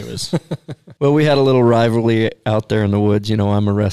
It was. well, we had a little rivalry out there in the woods. You know, I'm a wrestler,